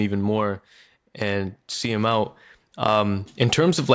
even more and see them out um, in terms of like